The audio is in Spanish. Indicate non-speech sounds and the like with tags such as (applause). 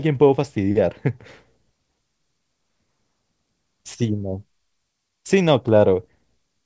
alguien puedo fastidiar. (laughs) Sí, no. Sí, no, claro.